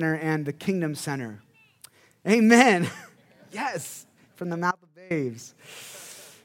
and the Kingdom Center. Amen. Yes, from the mouth babes.